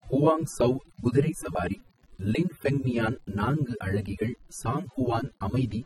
Huang Zhou குதிரை சவாரி Lin Fengmian நான்கு அழகிகள் ஸாங் ஹுவான் அமைதி